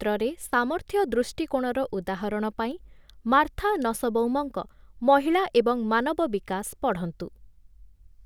'ସାମର୍ଥ୍ୟ ଦୃଷ୍ଟିକୋଣ'ର ଉଦାହରଣ ପାଇଁ ମାର୍ଥା ନସବଉମଙ୍କ 'ମହିଳା ଏବଂ ମାନବ ବିକାଶ' ପଢ଼ନ୍ତୁ ।